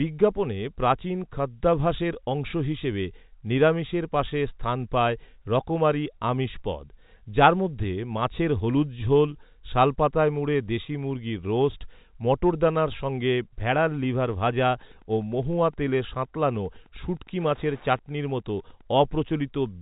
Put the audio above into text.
বিজ্ঞাপনে প্রাচীন খাদ্যাভ্যাসের অংশ হিসেবে নিরামিষের পাশে স্থান পায় রকমারি আমিষ পদ, যার মধ্যে মাছের হলুদঝোল, শালপাতায় মুড়ে দেশি মুরগির রোস্ট, মটরদানার সঙ্গে ভেড়ার লিভার ভাজা ও মহুয়া তেলে সাঁতলানো শুটকি মাছের চাটনির মতো অপ্রচলিত